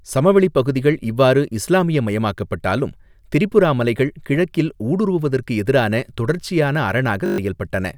சமவெளிப் பகுதிகள் இவ்வாறு இஸ்லாமியமயமாக்கப்பட்டாலும், திரிபுரா மலைகள் கிழக்கில் ஊடுருவுவதற்கு எதிரான தொடர்ச்சியான அரணாக செயல்பட்டன.